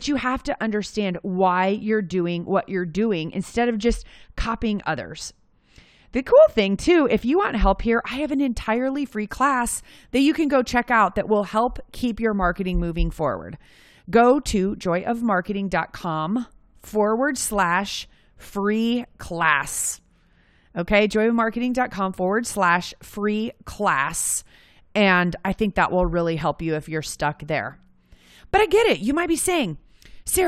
you have to understand why you're doing what you're doing instead of just copying others. The cool thing, too, if you want help here, I have an entirely free class that you can go check out that will help keep your marketing moving forward. Go to joyofmarketing.com forward slash free class. Okay, joyofmarketing.com forward slash free class. And I think that will really help you if you're stuck there. But I get it. You might be saying, Sarah,